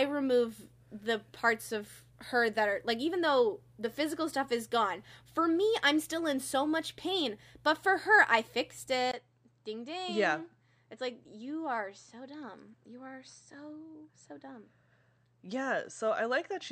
remove the parts of her that are like even though the physical stuff is gone, for me I'm still in so much pain, but for her I fixed it. Ding ding. Yeah. It's like you are so dumb. You are so so dumb. Yeah, so I like that